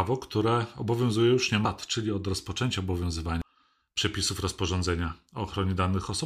prawo, które obowiązuje już niemal lat, czyli od rozpoczęcia obowiązywania przepisów rozporządzenia o ochronie danych